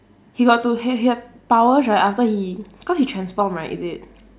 he got to he he have powers right after he cause he transform right is it